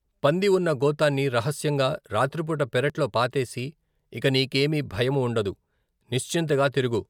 పంది ఉన్న గోతాన్ని రహస్యంగా రాత్రిపూట పెరట్లో పాతేసి, ఇక నీకేమీ భయం ఉండదు. నిశ్చీంతగా తిరుగు!